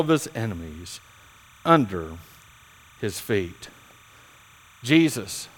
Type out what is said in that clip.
of his enemies under his feet. Jesus